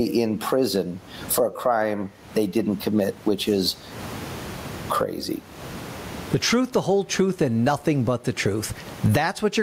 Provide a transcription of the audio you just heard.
in prison for a crime they didn't commit, which is crazy. The truth, the whole truth, and nothing but the truth. That's what you're